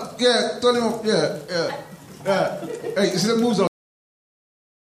yeah, yeah, yeah, yeah. Hey, is it the moves I